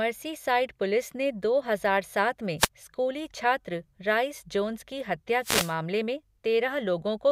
Merseyside police ने दो हजार सात में स्कूली छात्र राइस जोन्स की हत्या के मामले में तेरह लोगों को